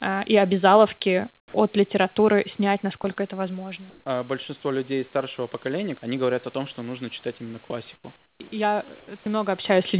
а, и обязаловки от литературы снять, насколько это возможно. А большинство людей старшего поколения, они говорят о том, что нужно читать именно классику. Я э, много общаюсь с